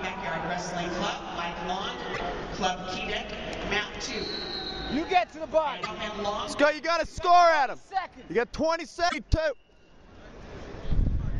Backyard Wrestling Club, Mike Lawn, Club Kedek, Mount 2. You get to the body. Let's go. You got to score at him. Seconds. You got 20 seconds. need two.